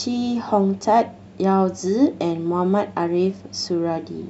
Chee Hong Tat Yao Zi and Mohamed Ariff Suradi